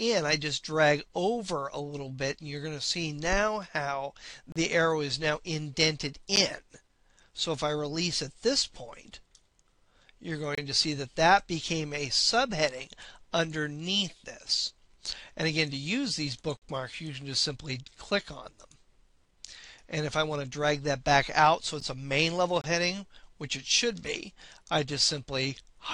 in, I just drag over a little bit and you're going to see now how the arrow is now indented in. So if I release at this point, you're going to see that that became a subheading underneath this. And again, to use these bookmarks, you can just simply click on them. And if I want to drag that back out so it's a main level heading, which it should be, I just simply